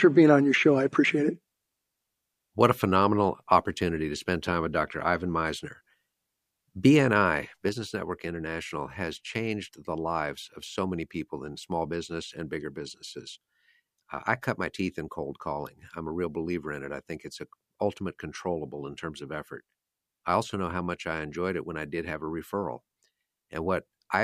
being on your show. I appreciate it. What a phenomenal opportunity to spend time with Dr. Ivan Misner. BNI, Business Network International, has changed the lives of so many people in small business and bigger businesses. Uh, I cut my teeth in cold calling. I'm a real believer in it. I think it's an ultimate controllable in terms of effort. I also know how much I enjoyed it when I did have a referral. And what